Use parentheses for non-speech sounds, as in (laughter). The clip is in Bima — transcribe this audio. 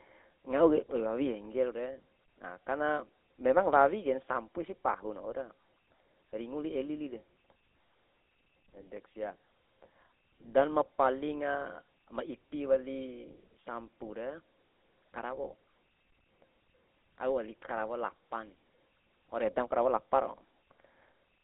Nahuke oi wawi henggekure, karena memang wawike sampusi pahu nawaura (unintelligible) ndedeku sia. Dan mapalinga ma ipi wali sampure karawo, auwali karawo lapani, waumu eda karawo laparo,